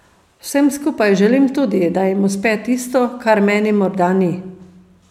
Vsem skupaj želim tudi, da jim uspe tisto, kar meni morda ni.